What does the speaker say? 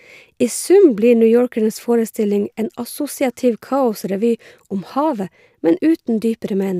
I sum blir newyorkernes forestilling en assosiativ kaosrevy om havet, men uten dypere